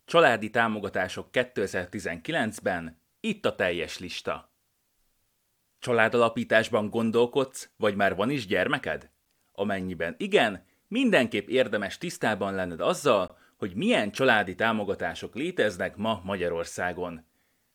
Családi támogatások 2019-ben, itt a teljes lista. Családalapításban gondolkodsz, vagy már van is gyermeked? Amennyiben igen, mindenképp érdemes tisztában lenned azzal, hogy milyen családi támogatások léteznek ma Magyarországon.